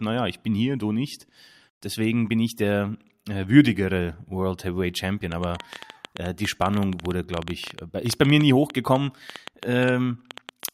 naja, ich bin hier, du nicht. Deswegen bin ich der äh, würdigere World Heavyweight Champion, aber äh, die Spannung wurde, glaube ich, äh, ist bei mir nie hochgekommen. Ähm,